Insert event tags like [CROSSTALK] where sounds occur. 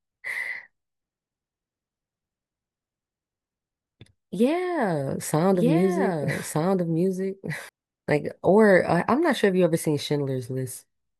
Yeah, Sound of Music, [LAUGHS] like, or uh, I'm not sure if you ever seen Schindler's List.